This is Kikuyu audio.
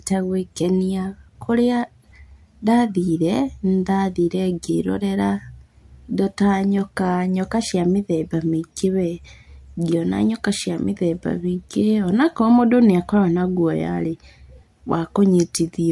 gwĩkenia, kũrĩa ndathire, nĩ ndathire ngĩrorera indo ta nyoka, nyoka cĩa mĩthemba mĩingĩ we, ngĩona nyoka cĩa mĩthemba mĩingĩ, onakorwo mũndũ nĩ akoragwo na gwoyarĩ wa kũnyitithiorĩ,